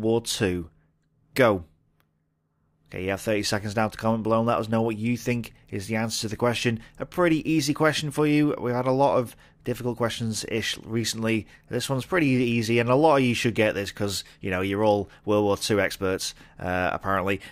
War II? Go. Okay, you have 30 seconds now to comment below and let us know what you think is the answer to the question. A pretty easy question for you. We've had a lot of difficult questions ish recently. This one's pretty easy, and a lot of you should get this because you know you're all World War II experts uh, apparently.